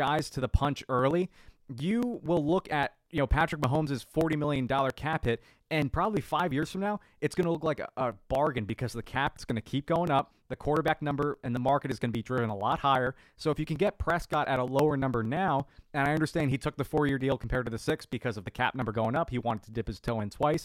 guys to the punch early, you will look at you know Patrick Mahomes' forty million dollar cap hit, and probably five years from now, it's going to look like a, a bargain because the cap is going to keep going up. The quarterback number and the market is going to be driven a lot higher. So if you can get Prescott at a lower number now, and I understand he took the four year deal compared to the six because of the cap number going up, he wanted to dip his toe in twice.